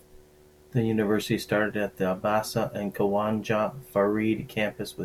The University started at the Abbasia and Khawaja Fareed campuses